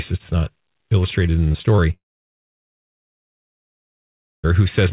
it's not illustrated in the story. mother who says,